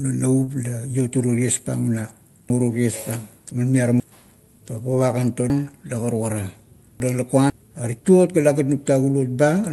non navup la iot uro tiespang una, man miaramo uro tiespang. Pa, pava kan todang lakuan la, karukara. A tituot, ga talagat nupta kulot ba